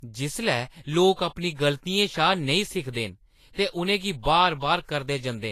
जिसलै लोक अपनी गलतियें शा नेईं सिखदे न ते उʼनें गी बार-बार करदे जंदे